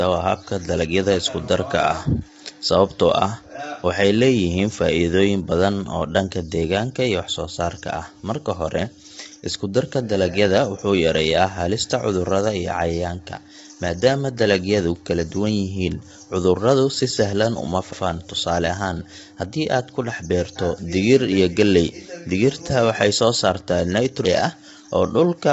waa habka dalagyada isku-darka ah , sababtoo ah waxeey leeyihin faa’iidooyin badan oo dhanka deegaanka iyo wax-soosaarka ah. Marka hore, isku-darka dalagyada wuxuu yareeyaa halista cudurrada iyo cayayaanka, maadaama dalagyadu kala duwan yihiin, cudurradu si sahlan uma faafaan. Tusaale ahaan, haddii aad ku dhex beerto digir iyo galley, digirta waxay soo saartaa nitro ah oo dhulka